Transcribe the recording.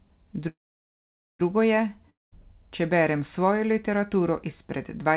Drugo je, če berem svojo literaturo izpred